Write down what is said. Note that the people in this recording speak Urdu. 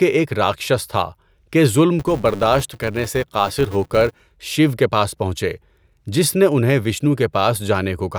کہ ایک راکشش تھا، کے ظلم کو برداشت کرنے سے قاصر ہو کر شیو کے پاس پہنچے، جس نے انہیں وشنو کے پاس جانے کو